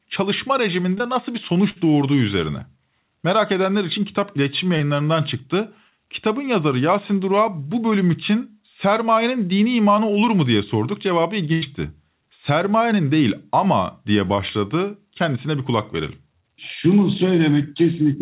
çalışma rejiminde nasıl bir sonuç doğurduğu üzerine. Merak edenler için kitap iletişim yayınlarından çıktı. Kitabın yazarı Yasin Durağa bu bölüm için sermayenin dini imanı olur mu diye sorduk. Cevabı ilginçti. Sermayenin değil ama diye başladı. Kendisine bir kulak verelim. Şunu söylemek kesinlikle